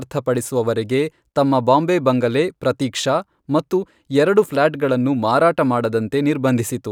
ಇತ್ಯರ್ಥಪಡಿಸುವವರೆಗೆ ತಮ್ಮ ಬಾಂಬೆ ಬಂಗಲೆ 'ಪ್ರತೀಕ್ಷಾ' ಮತ್ತು ಎರಡು ಫ್ಲಾಟ್ಗಳನ್ನು ಮಾರಾಟ ಮಾಡದಂತೆ ನಿರ್ಬಂಧಿಸಿತು.